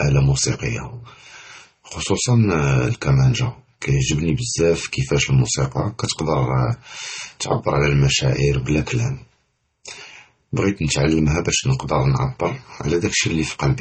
אַלָּה מוּסִיקִיָּה, בְּחוּסוּס אֶל-כִּמָּאנְגָּ'ה. כַּיַּעְגְּבּנִי בְּזַבַּא כִיפַאש אֶל-מוּסִיקָה כַּתַּעְבְּר עַל אֶל-מֻשְׁעָרוּת בְּלָא כָּלָם. בְּחַאיט נִתְעַלַּםְּהָ בְּשַׁא נִתְעַבְּר עַל דַּאקְשִי לִיּ פִי-קַלְבִּי,